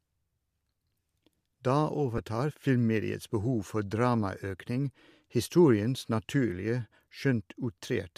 Da overtar filmmediets behov for dramaøkning historiens naturlige - skjønt outrerte